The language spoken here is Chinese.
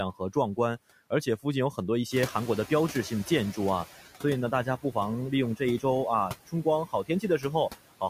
和壮观。而且附近有很多一些韩国的标志性建筑啊，所以呢，大家不妨利用这一周啊春光好天气的时候，好